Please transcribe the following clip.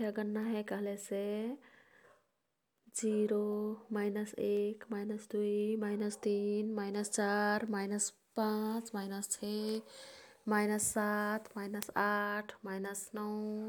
गन्ना हे कह्लेसे जिरो, माइनस एक, माइनस दुई, माइनस तिन, माइनस चार, माइनस पाँच, माइनस छे, माइनस सात, माइनस आठ, माइनस नौं,